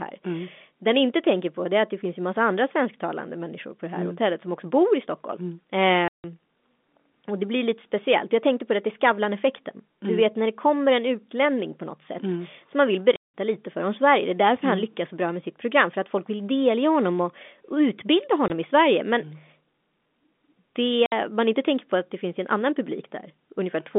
här. Mm. Den inte tänker på det är att det finns ju massa andra svensktalande människor på det här mm. hotellet som också bor i Stockholm. Eh, och det blir lite speciellt. Jag tänkte på det att det är Skavlan-effekten. Du mm. vet när det kommer en utlänning på något sätt. Mm. Som man vill berätta lite för om Sverige. Det är därför mm. han lyckas så bra med sitt program. För att folk vill delge honom och, och utbilda honom i Sverige. Men mm det man inte tänker på att det finns en annan publik där. Ungefär två